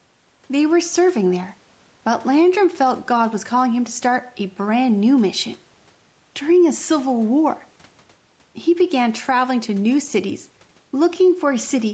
They were serving there, but Landrum felt God was calling him to start a brand new mission. During a civil war, he began traveling to new cities, looking for a city